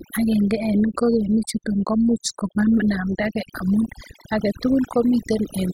agenge eng' ngogenichutok komuch mainamda age amu age tugul komitei eng'